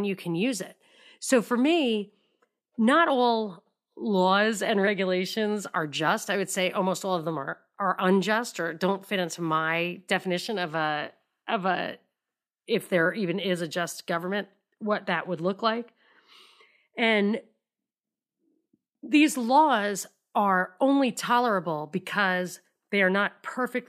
you can use it. So for me, not all laws and regulations are just. I would say almost all of them are are unjust or don't fit into my definition of a of a if there even is a just government, what that would look like. And these laws are only tolerable because they are not perfectly